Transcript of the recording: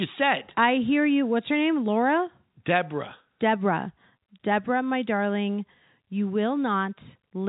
you said. I hear you. What's her name? Laura? Deborah. Deborah. Deborah, my darling, you will not